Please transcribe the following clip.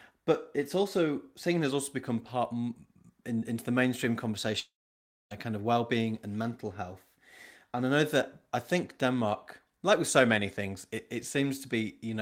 But it's also, singing has also become part. M- in, into the mainstream conversation uh, kind of well-being and mental health. And I know that I think Denmark, like with so many things, it, it seems to be you